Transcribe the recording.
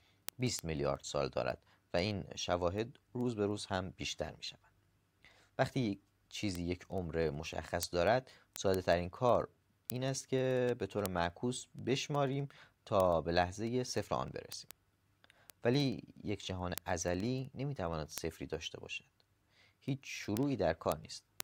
20 میلیارد سال دارد و این شواهد روز به روز هم بیشتر می شود. وقتی چیزی یک عمر مشخص دارد ساده ترین کار این است که به طور معکوس بشماریم تا به لحظه صفر آن برسیم ولی یک جهان ازلی تواند صفری داشته باشد هیچ شروعی در کار نیست